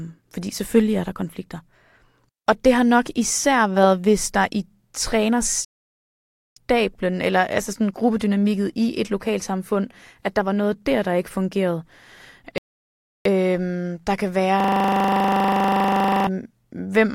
Fordi selvfølgelig er der konflikter. Og det har nok især været, hvis der i trænerstablen, eller altså sådan gruppedynamikket i et lokalsamfund, at der var noget der, der ikke fungerede. Øhm, der kan være mm, hvem